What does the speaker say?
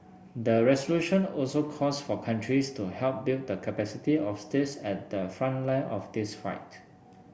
the resolution also calls for countries to help build the capacity of states at the front line of this fight